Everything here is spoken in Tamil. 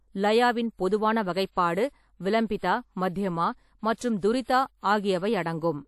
லயாவின் பொதுவான வகைப்பாடு விலம்பிதா, மத்யமா மற்றும் துரிதா ஆகியவை அடங்கும்.